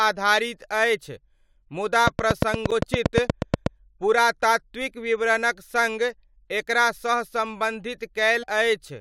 आधारित अछि मुदा प्रसङ्गोचित पुरातात्विक विवरणक सङ्ग एकरा सहसम्बन्धित कयल अछि।